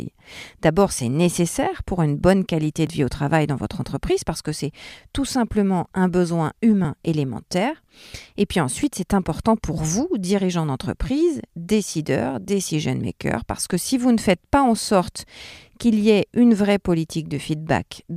D'abord, c'est nécessaire pour une bonne qualité de vie au travail dans votre entreprise, parce que c'est tout simplement un besoin humain élémentaire. Et puis ensuite, c'est important pour vous, dirigeants d'entreprise, décideurs, decision makers, parce que si vous ne faites pas en sorte qu'il y ait une vraie politique de feedback